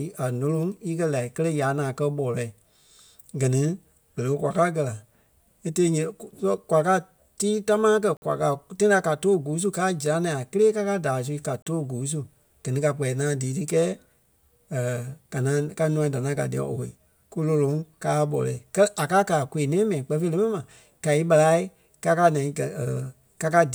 í- a- ǹóloŋ íkɛ la kɛ́lɛ ya ŋaŋ kɛ̀ ɓɔlɛɛi. Gɛ ni berei ɓé kwa káa gɛ la. E tée nyiti kú- so kwa kàa tii tamaa kɛ̀ kwa kàa tãi ta ka tòo gûui su ka zinâa kélee kakaa daai su ka tòo gûui su. Gɛ ni ka kpɛɛ ŋaŋ díi tí kɛɛ ka ŋaŋ ka nûa da ŋaŋ gaa díyɛ owei kú lôloŋ kaa ɓɔlɛɛi. Kɛ́lɛ a kàa kaa a kôi-nɛ̃ɛ mɛni kpɛɛ fêi lé mɛni ma ka íɓarâa kakaa ŋaŋ gɛ̀ kakaa